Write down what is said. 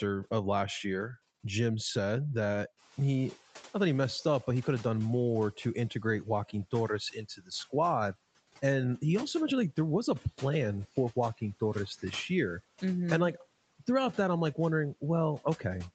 of last year, Jim said that he, not that he messed up, but he could have done more to integrate Joaquin Torres into the squad. And he also mentioned like there was a plan for Joaquin Torres this year. Mm-hmm. And like throughout that, I'm like wondering, well, okay,